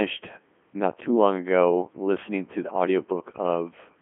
finished not too long ago listening to the audiobook of